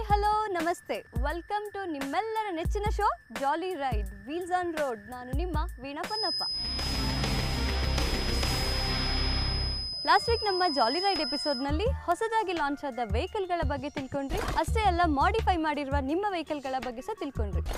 ನಮಸ್ತೆ welcome to ನಿಮ್ಮೆಲ್ಲರ ನೆಚ್ಚಿನ show jolly ride wheels on road ನಾನು ನಿಮ್ಮ ವೀಣಾ ಪೊನ್ನಪ್ಪ ಲಾಸ್ಟ್ ವೀಕ್ ನಮ್ಮ ಜಾಲಿ ರೈಡ್ ಎಪಿಸೋಡ್ನಲ್ಲಿ ಹೊಸದಾಗಿ ಲಾಂಚ್ ಆದ ವೆಹಿಕಲ್ಗಳ ಬಗ್ಗೆ ತಿಳ್ಕೊಂಡ್ರಿ ಅಷ್ಟೇ ಅಲ್ಲ ಮಾಡಿಫೈ ಮಾಡಿರುವ ನಿಮ್ಮ ವೆಹಿಕಲ್ಗಳ ಬಗ್ಗೆ ಸಹ ತಿಳ್ಕೊಂಡ್ರಿ